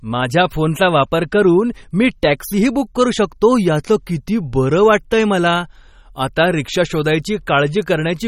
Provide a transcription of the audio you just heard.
माझ्या फोनचा वापर करून मी टॅक्सीही बुक करू शकतो याचं किती बरं वाटतंय मला. आता रिक्षा शोधायची काळजी करण्याची